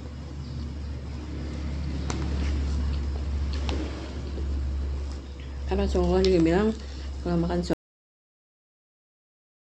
Karena Rasulullah juga bilang kalau makan sesuatu